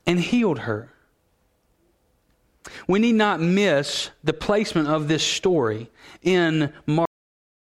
and healed her we need not miss the placement of this story in Mark's